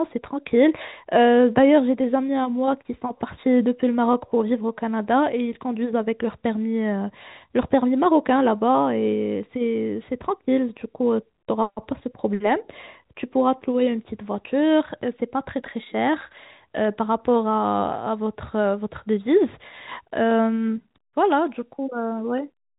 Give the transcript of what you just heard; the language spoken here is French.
c'est tranquille. Euh, d'ailleurs, j'ai des amis à moi qui sont partis depuis le Maroc pour vivre au Canada et ils conduisent avec leur permis, euh, leur permis marocain là-bas et c'est, c'est tranquille. Du coup, tu n'auras pas ce problème. Tu pourras te louer une petite voiture. euh, C'est pas très, très cher euh, par rapport à, à votre, euh, votre devise. Euh, voilà, du coup, euh, ouais.